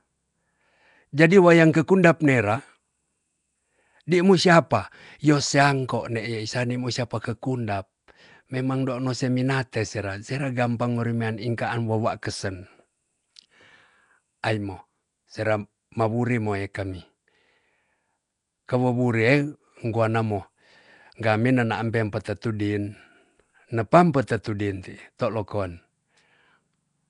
jadi wayang kukendap nera di mu siapa yo seangko ne yei sa ni mo syapa kekundap. memang doono si minate sera, sera gampang mo rimean inkaan wo wa kesen aimo sera mawuri moekan mi. kewowure unkua namo game nenaan pem tetudin nepam petetudin ti to lokon